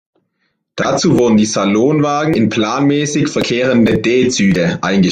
Dazu wurden die Salonwagen in planmäßig verkehrende D-Züge